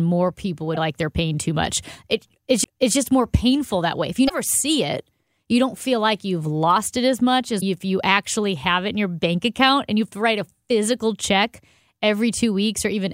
more people would like they're paying too much. It, it's just more painful that way. If you never see it, you don't feel like you've lost it as much as you, if you actually have it in your bank account and you have to write a physical check every two weeks or even